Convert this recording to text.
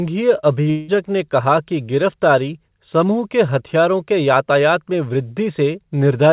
संघीय अभियोजक ने कहा कि गिरफ्तारी समूह के हथियारों के यातायात में वृद्धि से निर्धारित